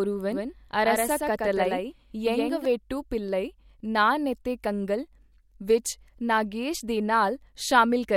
ਓਰੂਵਨ, ਅਰਾਸਾ ਕੱਟਲਾਈ, ਐਂਗਾ ਵੀਤੂ ਪਿਲਾਈ, ਨਾਨ ਅਤੇ ਅਧੇ ਕੰਗਲ ਵਿੱਚ ਨਾਗੇਸ਼ ਦੇ ਨਾਲ ਸ਼ਾਮਿਲ